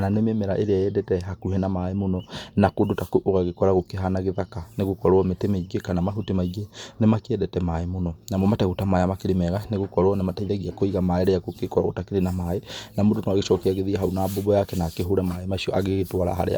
nĩ mĩmera ĩrĩa yendete hakuhĩ na maĩ mũno na kũndũ ta kou ũgagĩkora gũkĩhana gĩthaka na gũkorwo mĩtĩ mĩingĩ kana mahuti maingĩ nĩ makĩendete maĩ mũno. Namo mategũ ta maya nĩ makĩrĩ mega nĩ gũkorwo nĩ mateithagia gũkĩiga maĩ rĩrĩa gũgĩkoragwo gũtarĩ na maĩ na mũndũ no agĩcoke agĩthi hau na mbombo yake na akĩhũre maĩ macio na agĩgĩtwara harĩa